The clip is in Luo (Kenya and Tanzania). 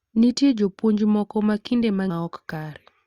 Nitie jopuonj moko ma kinde mang'eny maok kare.